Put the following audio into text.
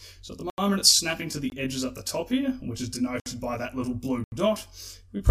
So at the moment it's snapping to the edges at the top here, which is denoted by that little blue dot. If we